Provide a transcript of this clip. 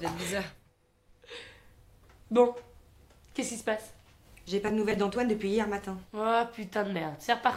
être bizarre. Bon, qu'est-ce qui se passe J'ai pas de nouvelles d'Antoine depuis hier matin. Oh putain de merde, c'est